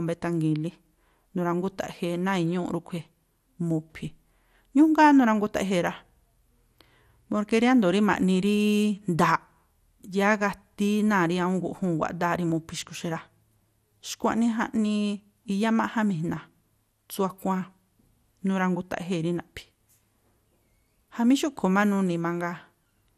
mbá etangi̱i̱nlí. Nurangutaꞌjee̱ náa̱ iñúúꞌ rúꞌkhui̱, mu̱phi̱. Ñújngáá nurangutaꞌjee̱ rá. Porke rí ájndo̱ rí ma̱ꞌni rííí nda̱a̱ꞌ, yáá gatíí náa̱ rí awúún guꞌjúu̱n wáꞌdáa̱ rí mu̱phi̱ xkui̱ xi rá. Xkua̱ꞌnii jaꞌnii iyámáꞌjánmi̱jna̱ tsú akuáán. Nurangutaꞌjee̱ rí naꞌphi̱. Jamí xúꞌkhui̱ má nuni̱ mangaa,